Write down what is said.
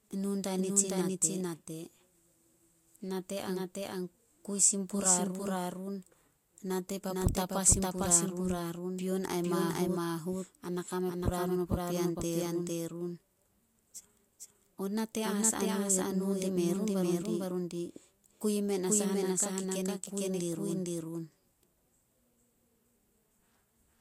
nu dia tsi nate. Nate an kui sin puria run, nate papu tapa sin puria run pion ai mahut, ana kame puria run mo papean terun. O nate as nu- nu dime run be run di kui me saha naka ke ken e kui dirun.